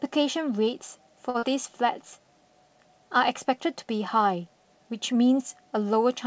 application rates for these flats are expected to be high which means a lower chance